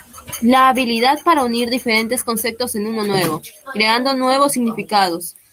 La habilidad para unir diferentes conceptos en uno nuevo, creando nuevos significados.